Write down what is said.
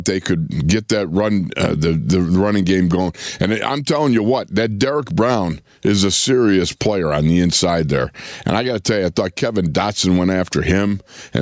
they could get that run, uh, the the running game going, and I'm telling you what, that Derrick Brown is a serious player on the inside there. And I got to tell you, I thought Kevin Dotson went after him, and